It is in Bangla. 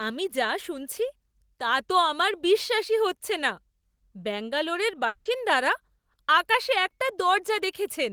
আমি যা শুনছি তা তো আমার বিশ্বাসই হচ্ছে না! ব্যাঙ্গালোরের বাসিন্দারা আকাশে একটা দরজা দেখেছেন!